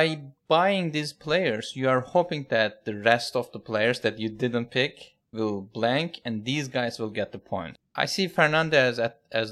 buying these players, you are hoping that the rest of the players that you didn't pick will blank and these guys will get the point. I see Fernandes at, as